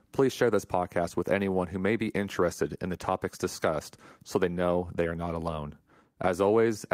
please share this podcast with anyone who may be interested in the topics discussed so they know they are not alone. As always,